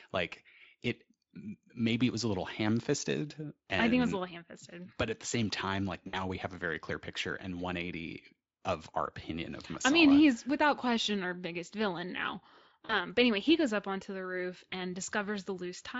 Like, it maybe it was a little ham fisted. I think it was a little ham fisted. But at the same time, like, we have a very clear picture and 180 of our opinion of Masala. I mean, he's without question our biggest villain now. Um, but anyway, he goes up onto the roof and discovers the loose